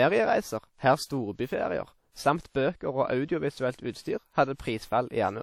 feriereiser, her storbyferier, samt bøker og audiovisuelt utstyr hadde prisfall i januar.